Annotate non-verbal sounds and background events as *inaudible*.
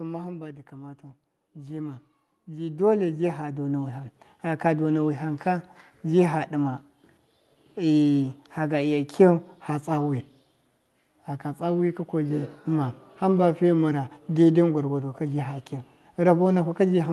sɨmma hamba dɨ kamatau jima ji dole ji fa dona wɨhan faka dona wɨhanka ji fa ɗima *hesitation* haga iya kiyau fa tsa wɨ, faka tsawi ka jima hanba fiye mara deden gwargwado ji fa kiyau rabo nafu